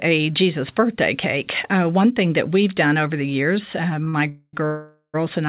a Jesus birthday cake, uh, one thing that we've done over the years, uh, my girls and